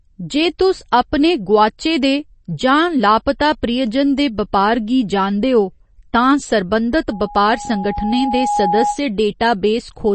जे तुस अपने गोआचे दे जां लापता प्रियजन दे बपार गी जानदे ओ, तां सरबंधत बपार संगठनें दे सदस्य डेटाबेस